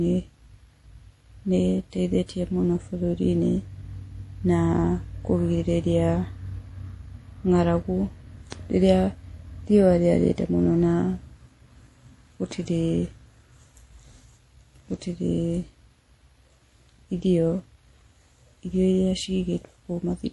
nĩ ĩteithĩtie mũno bũrũri-inĩ, na kũgirĩria ng'aragu rĩrĩa riũa rĩarĩte mũno na gũtirĩ, gũtirĩ irio. Irio iria cigĩtwo nakũu